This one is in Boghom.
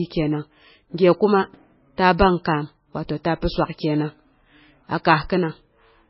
kenang. Gye kuma ta ɓangkaam wato ta pi swak kenang a kaas khinang,